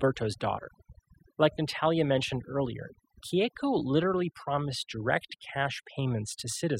Alberto's daughter. Like Natalia mentioned earlier, Keiko literally promised direct cash payments to